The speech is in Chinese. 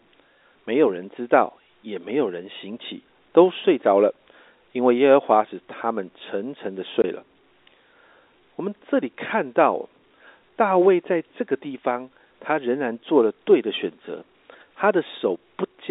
没有人知道，也没有人行起，都睡着了。因为耶和华使他们沉沉的睡了。我们这里看到大卫在这个地方，他仍然做了对的选择。他的手不